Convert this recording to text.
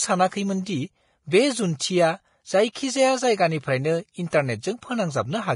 सानाखैमोन दि बे जुन्थिआ जायखिजाया जायगानिफ्रायनो इन्टारनेटजों फोनांजाबनो